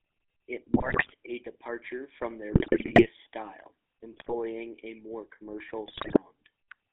It marked a departure from their previous style, employing a more commercial sound.